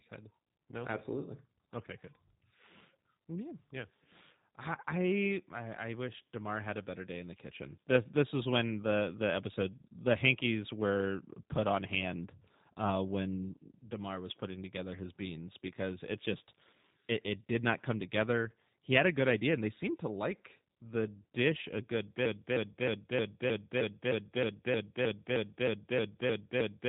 head? No, absolutely. Okay, good. Yeah, yeah. I I, I wish Damarr had a better day in the kitchen. This this is when the the episode the hankies were put on hand uh, when Damarr was putting together his beans because it just it, it did not come together. He had a good idea, and they seemed to like the dish a good bit.